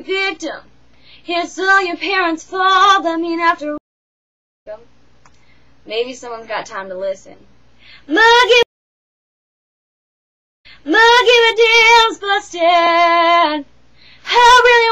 victim. It's all your parents' fault. I mean, after them. Maybe someone's got time to listen. Monkey my dam's busted. I really